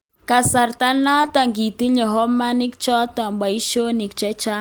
kasarta noto kitinye homoniik choto boisyonik chechaang